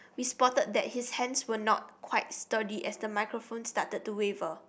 we spotted that his hands were not quite sturdy as the microphone started to waver